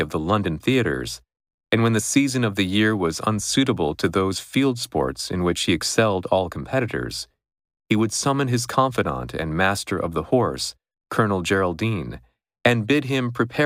of the London theaters, and when the season of the year was unsuitable to those field sports in which he excelled all competitors, he would summon his confidant and master of the horse, Colonel Geraldine, and bid him prepare